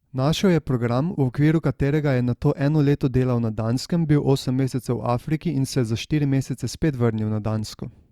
Našel je program, v okviru katerega je nato eno leto delal na Danskem, bil osem mesecev v Afriki in se za štiri mesece spet vrnil na Dansko.